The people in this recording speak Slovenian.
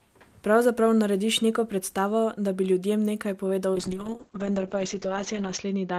Pravzaprav narediš neko predstavo, da bi ljudem nekaj povedal z njo, vendar pa je situacija naslednji